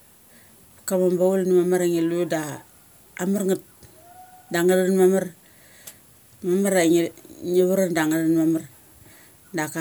Kama baul asik gi baul ang nga tha ma burunigi. Kama baul da mamara ngi lu da am marngeth da ang ngathan mamar. Mamaria ngiathe ngi varan da angathen mamar. Daka